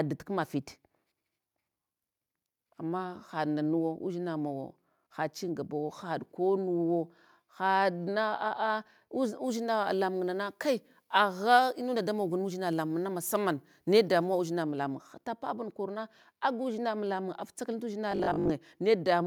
dad tukma fit. Ama haɗ nanuwa, uzdina mawo haɗ chingabuwo haɗ konuwuwo, haɗna aa uz udzina lamung nana kai agha inunda da mogul mudzina lamungna masaman, ne damuwa udzina lamung na tapabul korna, agun dzina mu lamung lamund aftsakalal lamunye ne damuwa